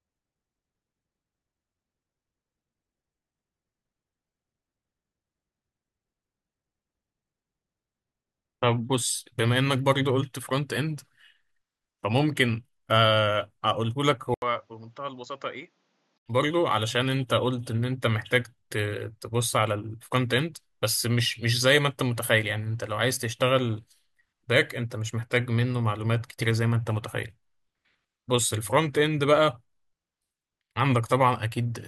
طب بص بما انك برضو قلت فرونت اند فممكن آه، اقوله لك هو بمنتهى البساطة ايه برضو علشان انت قلت ان انت محتاج ت- تبص على الكونتنت بس مش مش زي ما انت متخيل يعني انت لو عايز تشتغل باك انت مش محتاج منه معلومات كتيرة زي ما انت متخيل بص الفرونت اند بقى عندك طبعا اكيد